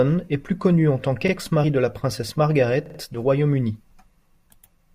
est plus connu en tant qu'ex-mari de la princesse Margaret du Royaume-Uni.